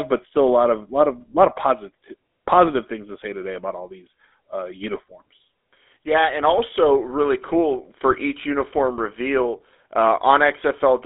but still a lot of lot of lot of positive positive things to say today about all these uh, uniforms. Yeah, and also really cool for each uniform reveal uh, on